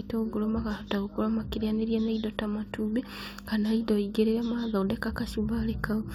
gĩtũngũrũ makahota gũkorwo makĩrĩa nĩria na indo ta matumbĩ, kana indo ingĩ rĩrĩa marĩa kacumbari kau